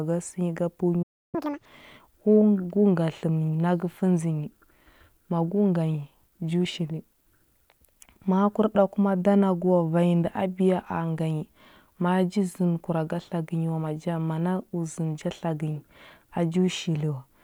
a ga sə nyi ga pəu nyo dləma, go go nga tləm nyi nagə fəndzə nyi, ma go nga nyi ju shili. Ma a kur ɗa kuma da nagə wa vanyi ndə a biya a nga nyi, ma a ji zənə kuraga tlagə nyi wa, maja mana u zənə ja tlagə nyi, a ju shili wa.